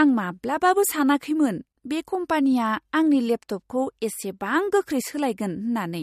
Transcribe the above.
आं माब्लाबाबो सानाखैमोन बे कम्पानिया आंनि लेपटपखौ एसेबां गोख्रै सोलायगोन होननानै।